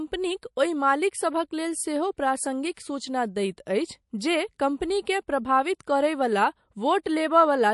कम्पनीक ओहि मालिकसभक लेल सेहो प्रासङ्गिक सूचना दैत अछि जे कम्पनीकेँ प्रभावित करय बला वोट लेबय बला